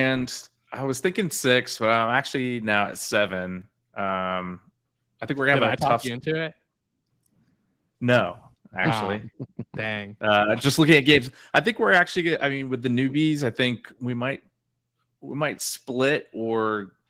land. I was thinking six, but I'm actually now at seven. Um, I think we're gonna have a tough you into it. No, ah, actually. Oh, dang. Uh, just looking at games, I think we're actually. I mean, with the newbies, I think we might we might split or